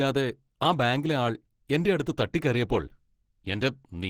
ഇല്ലാതെ ആ ബാങ്കിലെ ആൾ എൻ്റെ അടുത്ത് തട്ടിക്കയറിയപ്പോൾ എൻ്റെ